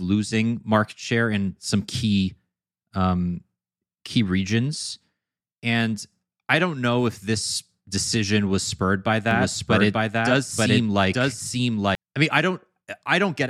losing market share in some key um, key regions. And I don't know if this decision was spurred by that, but it does seem like I mean, I don't I don't get